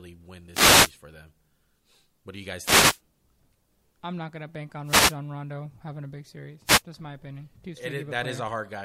really win this series for them. What do you guys think? I'm not going to bank on Rajon Rondo having a big series. That's my opinion. That is that player. is a hard guy